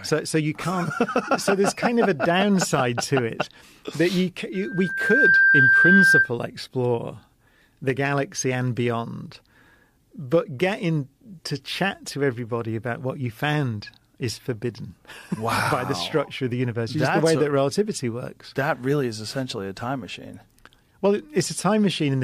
So, so you can't. so there's kind of a downside to it that you, you, we could, in principle, explore the galaxy and beyond, but getting to chat to everybody about what you found is forbidden wow. by the structure of the universe. Just That's the way that relativity works. That really is essentially a time machine. Well, it's a time machine in the